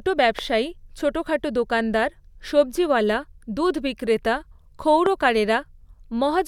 ব্যবসায়ী, ছোটোখাটো দোকানদার, সব্জিওয়ালা, দুধ বিক্রেতা, ক্ষৌরকারেরা মহাজনের